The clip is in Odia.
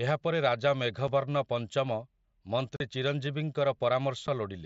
ଏହାପରେ ରାଜା ମେଘବର୍ଣ୍ଣ ପଂଚମ ମନ୍ତ୍ରୀ ଚିରଂଜୀବିଙ୍କର ପରାମର୍ଶ ଲୋଡ଼ିଲେ ।